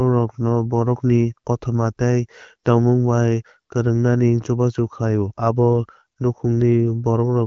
borokrokno bohrokni kothoma tei tongmung bai kwrwngnani chubachu khlaio. Abo nukhungni borokrokni